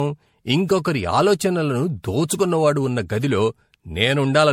ఇంకొకరి ఆలోచనలను దోచుకున్నవాడు ఉన్న గదిలో నేను